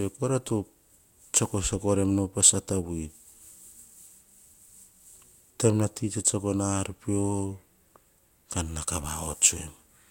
kora to tsiako sako raim nao pa sata vui. Taim na ti tsetsako ar peo ka nao ka vahots en.